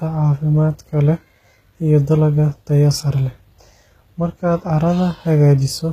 cafimaadka leh iyo dalaga tayo sare leh marka carada hagajiso